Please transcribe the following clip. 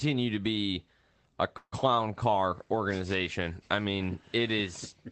continue to be a clown car organization, I mean, it is